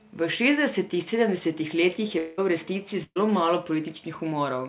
V šestdesetih, sedemdesetih letih je v resnici zelo malo političnih umorov.